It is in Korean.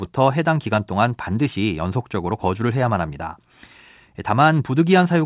해당 기간 동안 반드시 연속적으로 거주를 해야만 합니다. 예, 다만 부득이한 사유가